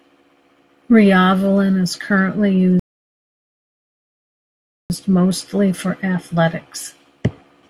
Ryavallen is currently used mostly for athletics.